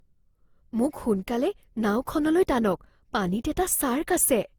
মোক সোনকালে নাওখনলৈ টানক, পানীত এটা ছাৰ্ক আছে।